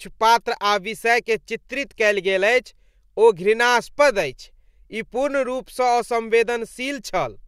पात्र आ विषयकेँ चित्रित कयल गेल अछि ओ घृणास्पद अछि। ई पूर्ण रूपसँ असम्वेदनशील छल।